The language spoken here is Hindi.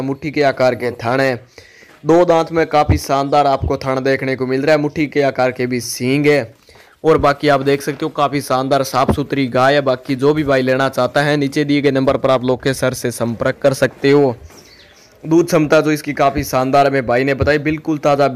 मुट्ठी के आकार के थान है दो दांत में काफ़ी शानदार आपको थान देखने को मिल रहा है मुट्ठी के आकार के भी सींग है और बाकी आप देख सकते हो काफ़ी शानदार साफ सुथरी गाय है बाकी जो भी भाई लेना चाहता है नीचे दिए गए नंबर पर आप लोग के सर से संपर्क कर सकते हो दूध क्षमता जो इसकी काफ़ी शानदार हमें भाई ने बताई बिल्कुल ताज़ा